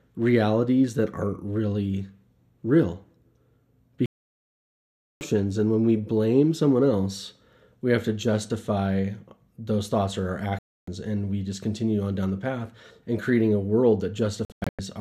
realities that aren't really real because assumptions. And when we blame someone else, we have to justify those thoughts or our actions. And we just continue on down the path and creating a world that justifies